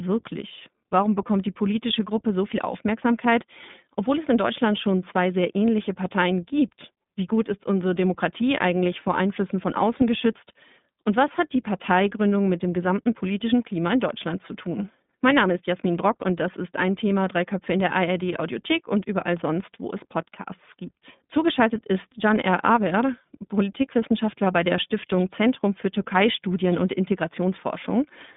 wirklich? Warum bekommt die politische Gruppe so viel Aufmerksamkeit, obwohl es in Deutschland schon zwei sehr ähnliche Parteien gibt? Wie gut ist unsere Demokratie eigentlich vor Einflüssen von außen geschützt? Und was hat die Parteigründung mit dem gesamten politischen Klima in Deutschland zu tun? Mein Name ist Jasmin Brock und das ist ein Thema Drei Köpfe in der ARD Audiothek und überall sonst, wo es Podcasts gibt. Zugeschaltet ist Jan R. Aver, Politikwissenschaftler bei der Stiftung Zentrum für Türkei-Studien und Integrationsforschung,